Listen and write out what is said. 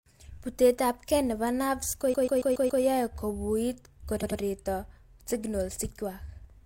butet ab gei nebo nerves koyoe kowuuit koreto signals ikwak